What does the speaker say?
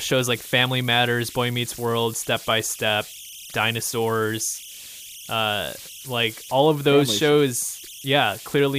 shows like Family Matters, Boy Meets World, Step by Step, Dinosaurs, uh, like all of those shows. Yeah, clearly